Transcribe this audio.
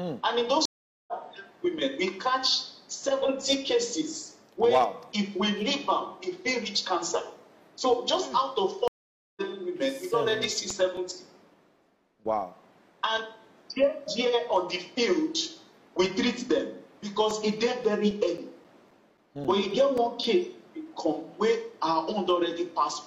And in those 411 women, we catch 70 cases where wow. if we leave them, if they reach cancer. So just hmm. out of women, we already see 70. Wow. And here, here on the field, we treat them because it did very early. Hmm. you get one kid where our own already pass